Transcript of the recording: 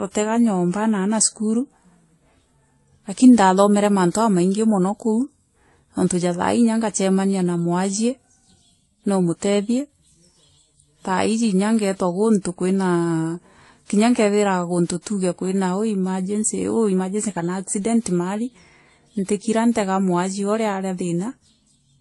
otega nyomba na aana cukuru lakini indathomeru mantu jamaingi mono kaa ontu ja thaii inya ngeetwa guntu kwinaa kinya kuthira tuuge kuntu kwinaa oo emergency kana accident mahali ntikira ntega mwajie uria ariwa ii thiina